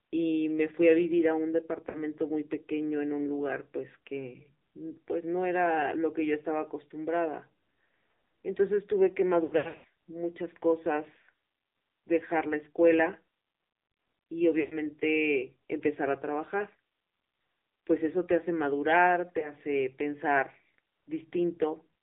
y me fui a vivir a un departamento muy pequeño en un lugar pues que mm, pues no era lo que yo estaba acostumbrada. Entonces tuve que madurar muchas cosas, dejar la escuela y obviamente empezar a trabajar. Pues eso te hace madurar, te hace pensar distinto,